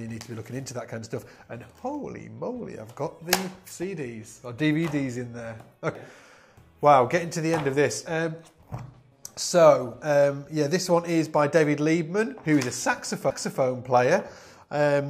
you need to be looking into that kind of stuff. And holy moly, I've got the CDs or DVDs in there. Okay, wow, getting to the end of this. Um, so, um, yeah, this one is by David Liebman, who is a saxophone player. Um,